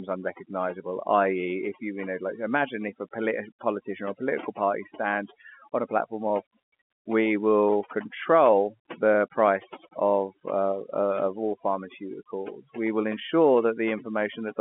unrecognizable i.e if you you know like imagine if a polit- politician or a political party stands on a platform of we will control the price of uh, uh, of all pharmaceuticals. We will ensure that the information that